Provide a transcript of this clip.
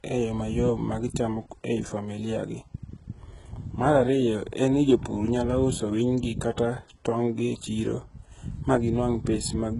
e yo mayom magichamo e yi familia gi marariyo en ni jopur nyalo uso winygi kata tong' gi e chiro maginwang' pes mag